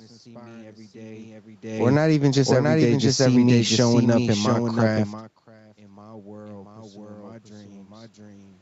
just inspiring to see me every day, or not even just every day, just see me showing up in my craft, in my world, pursuing my dreams.